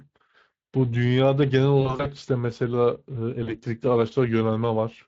Bu dünyada genel olarak işte mesela e, elektrikli araçlara yönelme var.